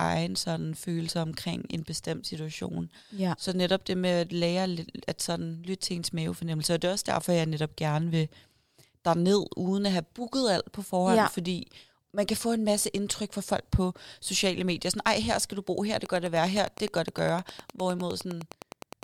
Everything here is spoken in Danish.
egen sådan følelse omkring en bestemt situation. Ja. Så netop det med at lære at sådan lytte til ens mavefornemmelse, og det er også derfor, jeg netop gerne vil derned, uden at have booket alt på forhånd, ja. fordi man kan få en masse indtryk fra folk på sociale medier. Sådan, ej, her skal du bo, her det gør det være, her det gør det gøre. Hvorimod sådan,